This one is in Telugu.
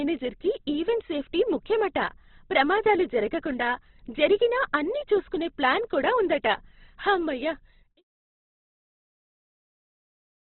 మేనేజర్కి ఈవెంట్ సేఫ్టీ ముఖ్యమట, ప్రమాదాలు జరగకుండా, జరిగినా అన్నీ చూసుకునే ప్లాన్ కూడా ఉందట. హమ్మయ్య! ఇది విన్నాక నా మనసు కుదుట పడింది.